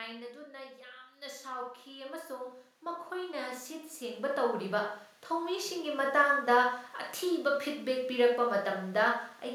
ꯑꯗꯨꯅ ꯌꯥꯝꯅ ꯁꯥꯎꯈꯤ ꯑꯃꯁꯨꯡ ꯃꯈꯣꯏꯅ ꯁꯤꯠ ꯁꯦꯡꯕ ꯇꯧꯔꯤꯕ ꯊꯧꯃꯤꯁꯤꯡꯒꯤ ꯃꯇꯥꯡꯗ ꯑꯊꯤꯕ ꯐꯤꯗꯕꯦꯛ ꯄꯤꯔꯛꯄ ꯃꯇꯝꯗ